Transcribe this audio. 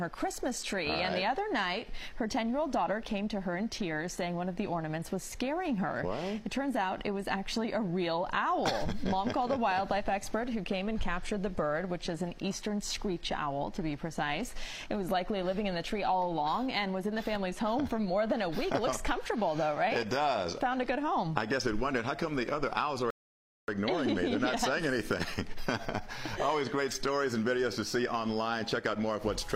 her Christmas tree. Right. And the other night, her 10-year-old daughter came to her in tears saying one of the ornaments was scaring her. What? It turns out it was actually a real owl. Mom called a wildlife expert who came and captured the bird, which is an eastern screech owl to be precise. It was likely living in the tree all along and was in the family's home for more than a week. It looks comfortable though, right? It does. Found a good home. I guess it wondered how come the other owls are ignoring me. They're not saying anything. Always great stories and videos to see online. Check out more of what's